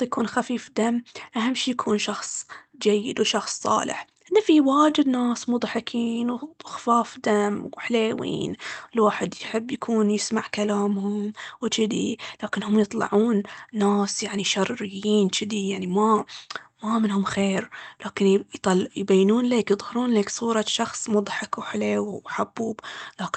يكون خفيف دم، أهم شي يكون شخص جيد وشخص صالح. لأن في واجد ناس مضحكين وخفاف دم وحليوين، الواحد يحب يكون يسمع كلامهم وجذي، لكن هم يطلعون ناس يعني شريين جذي، يعني ما- ما منهم خير، لكن يبينون ليك يضهرون ليك بصورة شخص مضحك وحليو وحبوب، لكن